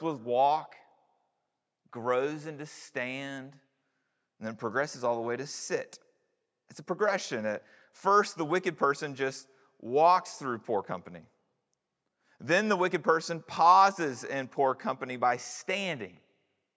with walk, grows into stand, and then progresses all the way to sit. It's a progression. At first, the wicked person just walks through poor company. Then the wicked person pauses in poor company by standing.